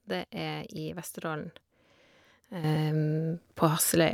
Det er i Vesterålen, på Hasseløya,